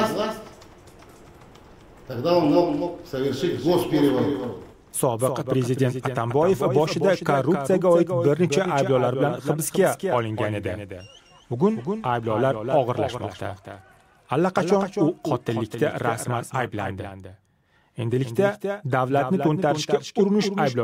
власть, тогда он мог совершить госпереворот. sobiq prezident atamboyev boshida korrupsiyaga oid bir necha ayblovlar bilan hibsga olingan edi bugun ayblovlar og'irlashmoqda allaqachon u qotillikda rasman ayblandi endilikda davlatni to'ntarishga urinish